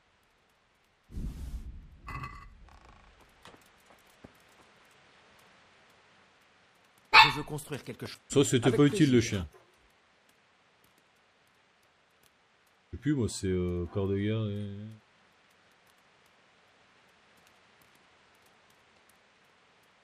Je construire quelque chose. Ça, c'était pas utile, le chien. Je sais plus, moi, c'est euh, corps de guerre et...